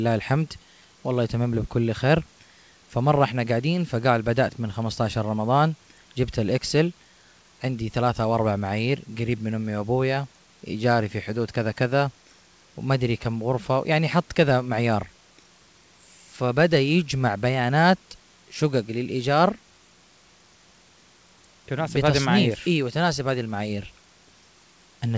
لله الحمد والله يتمم له بكل خير فمرة احنا قاعدين فقال بدأت من 15 رمضان جبت الإكسل عندي ثلاثة أو أربع معايير قريب من أمي وأبويا إيجاري في حدود كذا كذا وما أدري كم غرفة يعني حط كذا معيار فبدأ يجمع بيانات شقق للإيجار تناسب هذه المعايير ايوه تناسب هذه المعايير